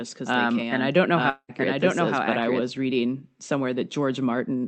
just because they can. Um, and I don't know how accurate this is, but I was reading somewhere that George Martin